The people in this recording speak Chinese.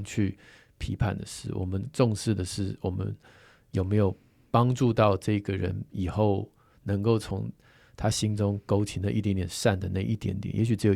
去批判的事。我们重视的是，我们有没有帮助到这个人以后能够从他心中勾起那一点点善的那一点点？也许只有